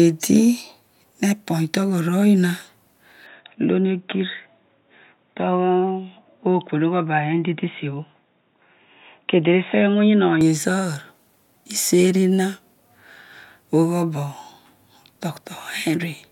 eedi nepontgho aroy na lohe gir tan okobhoghian obho ughol bo ma ndoc obho iseghe moyiin ony ezaar iseri na bhughool bo dr. Henry